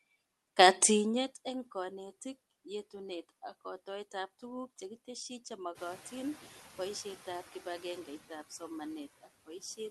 Katinyet eng konetik: yetunet ak kotoetab tuguk chekitesyi chemagatin, boishetab kibegengeitab somanet ak boishet